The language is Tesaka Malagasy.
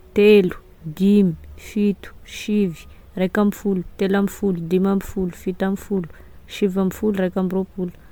telo, dimy, fito, sivy, raika ambifolo, telo ambifolo, dimy ambifolo, fito ambifolo, sivy ambifolo, raika amby roapolo